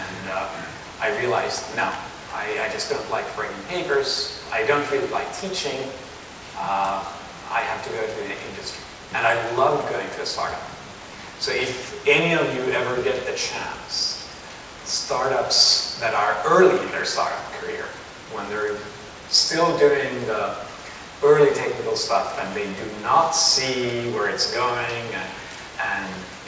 And uh, I realized, no, I, I, just don't like writing papers. I don't really like teaching. Uh, I have to go to the industry. And I love going to a startup. So if any of you ever get the chance, startups that are early in their startup, when they're still doing the early technical stuff and they do not see where it's going and, and